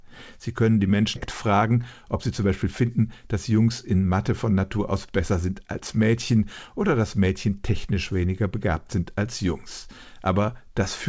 Sie können die Menschen direkt fragen, ob sie zum Beispiel finden, dass Jungs in Mathe von Natur aus besser sind als Mädchen oder dass Mädchen technisch weniger begabt sind als Jungs. Aber das